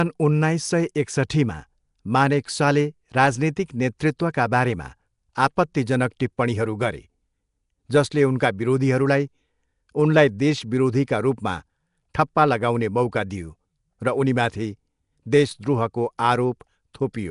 उन्नाइस सय एकसट्ठीमा, मानेकसाले राजनीतिक नेतृत्वका बारेमा आपत्तिजनक टिप्पणीहरू गरे, जसले उनका विरोधीहरूलाई उनलाई देशविरोधीका रूपमा ठप्पा लगाउने मौका दियो र उनीमाथि देशद्रोहको आरोप थोपियो।